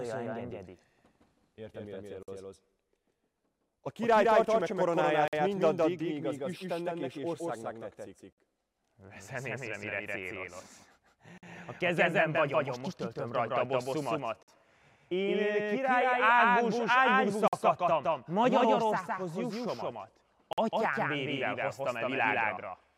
nyoszolja engedi. Értem, mire céloz. A király tartsa meg koronáját mindaddig, míg az Istennek és országnak tetszik. Veszem észre, mire céloz. A kezemben vagyom, most kitöltöm rajta a bosszumat. Én királyi ágbús ágyból szakadtam, Magyarországhoz jussomat. Atyám vérivel hoztam-e világra?